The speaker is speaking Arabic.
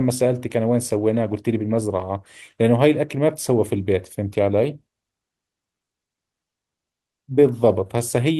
لما سالتك انا وين سويناه قلت لي بالمزرعه لانه هاي الاكل ما بتسوى في البيت فهمتي علي بالضبط هسه هي